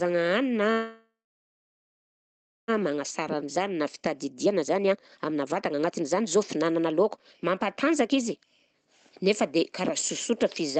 hanina magnatsara an'izany na fitadidiana zany an amina vatagna anatin'izany zao fihinanana lôka mampatanjaka izy nefa dia karaha sosotra